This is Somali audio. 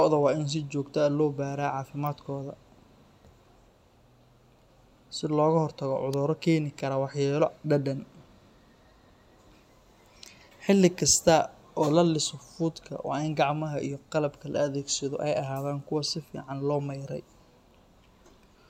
Lo’da waa in si joogto ah loo baaraa caafimaadkooda si looga hortago cudurro keeni kara waxyeello dhadhan. Xilli kasta oo la liso fuudka waa in gacmaha iyo qalabka la adeegsado ay ahaadaan kuwo si fiican loo mayray,